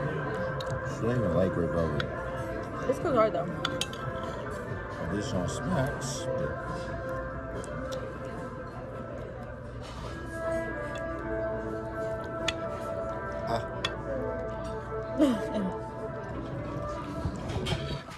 She doesn't even like red velvet. It's cause hard though. This on smacks, but